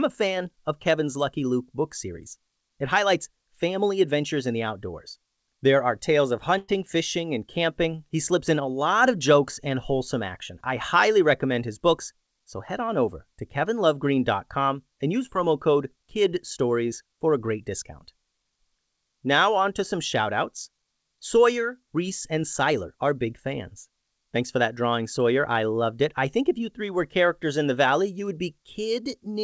a fan of Kevin's Lucky Luke book series. It highlights family adventures in the outdoors. There are tales of hunting, fishing, and camping. He slips in a lot of jokes and wholesome action. I highly recommend his books, so head on over to kevinlovegreen.com and use promo code KIDSTORIES for a great discount. Now on to some shoutouts. Sawyer, Reese, and Siler are big fans. Thanks for that drawing, Sawyer. I loved it. I think if you three were characters in the valley, you would be kid